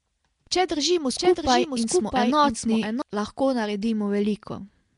Če držimo skupaj in smo enotni, lahko naredimo veliko.